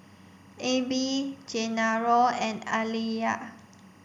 Ebbie Genaro and Aliya